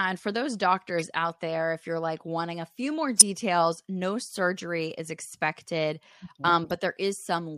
And for those doctors out there, if you're like wanting a few more details, no surgery is expected, um, but there is some